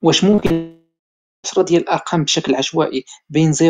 واش ممكن عشرة ديال الارقام بشكل عشوائي بين